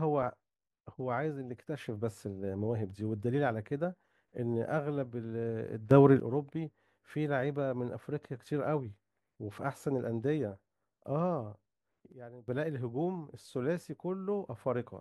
هو هو عايز نكتشف بس المواهب دي والدليل على كده ان اغلب ال- الدوري الاوروبي فيه لعيبه من افريقيا كتير قوي وفي احسن الانديه اه يعني بلاقي الهجوم الثلاثي كله افارقه